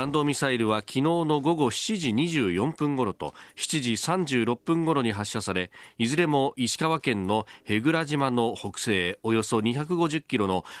弾道ミサイルは昨日の午後7時24分ごろと7時36分ごろに発射されいずれも石川県の舳倉島の北西およそ250キロの